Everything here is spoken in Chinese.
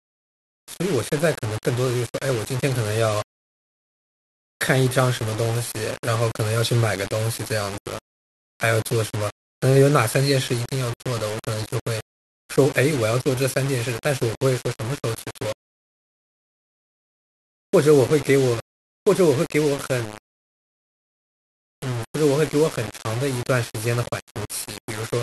所以我现在可能更多的就是说，哎，我今天可能要看一张什么东西，然后可能要去买个东西这样子，还要做什么？可能有哪三件事一定要做的，我可能就会说，哎，我要做这三件事，但是我不会说什么时候去做，或者我会给我，或者我会给我很，嗯，或者我会给我很长的一段时间的缓冲期，比如说